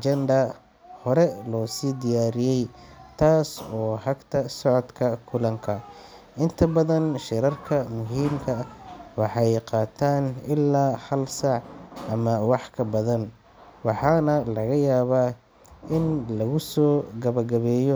agenda hore loo sii diyaariyey taas oo hagta socodka kulanka. Inta badan shirarka muhiimka ah waxay qaataan ilaa hal saac ama wax ka badan, waxaana laga yaabaa in lagu soo gabagabeeyo